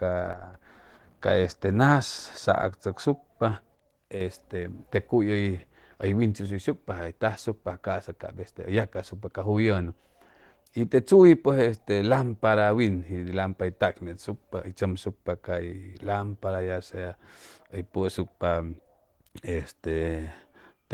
ca este ca nas saak tzʉcsucpa este te cuy hʉy hʉy tasucpa a ca'sa cap este hʉy yacasucpa ca juyʉnʉ y te tzuji pues este lampara winji lampara hʉy tak mechsucpa hʉy tzʉmsucpa cay lampara ya sea hʉy pʉsucpa te